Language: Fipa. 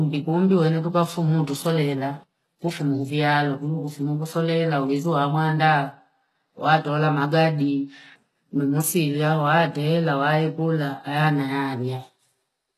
mbikumbi wenitukafumutu solenda kufu mifialo tukusolenda mwizi wa mwanda watola magadi nimisi waatela waipola ayana haja